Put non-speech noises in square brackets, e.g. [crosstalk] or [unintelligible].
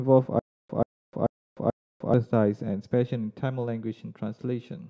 involve other expertise and [unintelligible] in Tamil language and translation